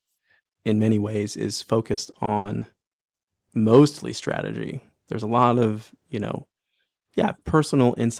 in many ways is focused on mostly strategy. There's a lot of, you know, yeah, personal insights